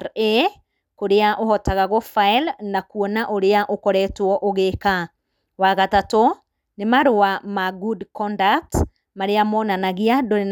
,rũrĩa ũhotaga gũ file na ũrĩa ũkoretwo ũgĩka, wagatatũ nĩmarũa ma good conduct, marĩa monanagia ndũrĩ